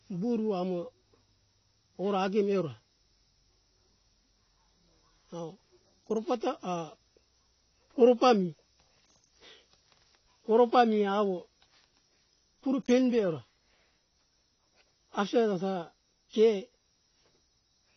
vuru amo ora agi meora au koropata ar koropa mi koropa mi awo puru peimbe ora aseraja ke